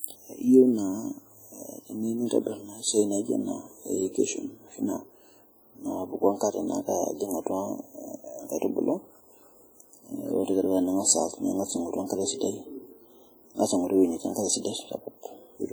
Aiya naa enikintobir naa siai naa ijo ekishun naapuku enkare aya atua aitubulu, ore ningas aas ningas aing'oru enkare sidai ningas aing'oru weji natii enkare sidai